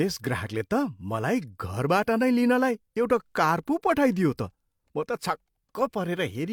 त्यस ग्राहकले त मलाई घरबाट नै लिनलाई एउटा कार पो पठाइदियो त। म त छक्क परेर